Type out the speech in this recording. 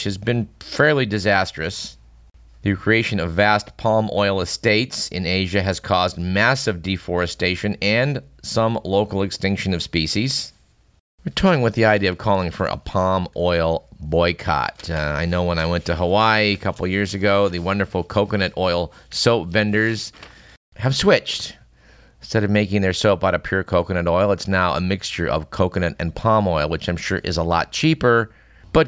has been fairly disastrous. The creation of vast palm oil estates in Asia has caused massive deforestation and some local extinction of species. We're toying with the idea of calling for a palm oil boycott. Uh, I know when I went to Hawaii a couple years ago, the wonderful coconut oil soap vendors have switched Instead of making their soap out of pure coconut oil, it's now a mixture of coconut and palm oil, which I'm sure is a lot cheaper, but